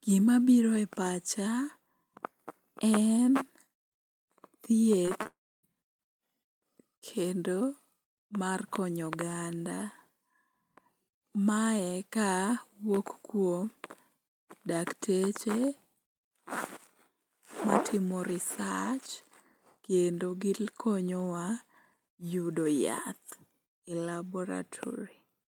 Gima biro e pacha en thieth kendo mar konyo oganda. Mae kawuok kuom dakteche matimo research kendo gi konyowa yudo yath e laboratory